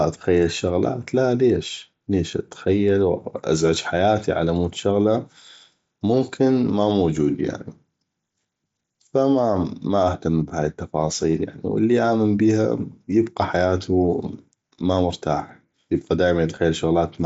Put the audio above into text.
اتخيل شغلات ليش اتخيل وازعج حياتي علمود شغله ممكن ما موجودي يعني ف ما ما اهتم بهاي التفاصيل يعني واللي يامن بيها يبقى ما مرتاح يبقى يتخيل فدشغلات